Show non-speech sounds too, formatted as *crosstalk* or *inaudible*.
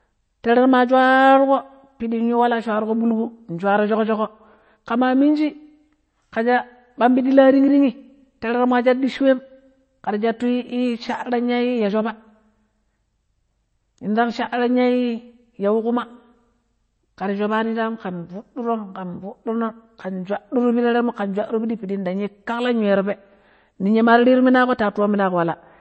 teret ma shwaruƙo njwaro ɓulƙu, njwaroo shoƙ-shoƙƙo teret ma shwaruƙo pidɗi yiƙo wala *hesitation* ƙe ma minjii fuɗi mu yu wala, ƙe ma minji ƙe sha ɓambiɗi la thing-thingni, teretma ƙero dicchi wem ƙera shattuui ii shaɗɗira ya ii ya shopa yindang shaɗɗiran ya wu ƙumaa, ƙen chadu ar shoiƙin fuduro ƙen fuduron ƙen scwaɗɗuron pirammo, ƙen scwaɗɗuropiɗi piɗi i nyi ƙaƙar weroi pee. ninya ma ri riru yanminna ƙo ta ti wa yamminaƙo wala.